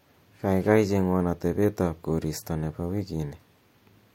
gaigai cheng'won atebet ab koristo nepo wigini